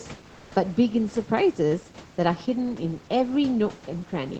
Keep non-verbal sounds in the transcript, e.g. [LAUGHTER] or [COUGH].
but big in surprises that are [UNINTELLIGIBLE] in every nook and cranny